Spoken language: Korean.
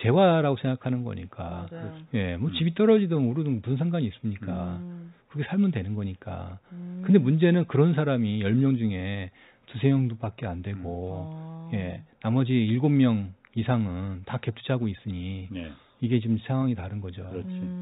재화라고 생각하는 거니까 맞아요. 예, 뭐 음. 집이 떨어지든 오르든 무슨 상관이 있습니까? 음. 그렇게 살면 되는 거니까. 근데 문제는 그런 사람이 10명 중에 두세 명밖에 도안 되고 아. 예, 나머지 7명 이상은 다 갭투자하고 있으니 예. 이게 지금 상황이 다른 거죠. 그렇지.